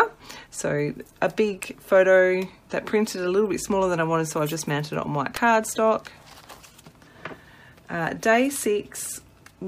So a big photo that printed a little bit smaller than I wanted, so I've just mounted it on white cardstock. Uh, day six